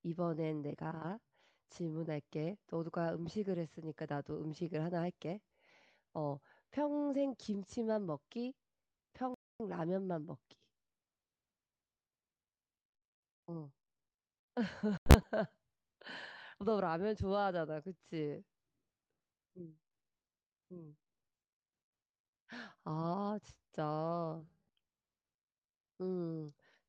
이번엔 내가 질문할게. 너가 음식을 했으니까 나도 음식을 하나 할게. 어, 평생 김치만 먹기, 평생 라면만 먹기. 어. 너 라면 좋아하잖아, 그치? 응, 응. 아, 진짜. 음,